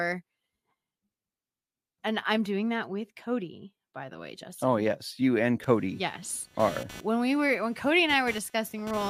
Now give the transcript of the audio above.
and I'm doing that with Cody by the way, Justin. Oh yes, you and Cody. Yes. Are when we were when Cody and I were discussing rules,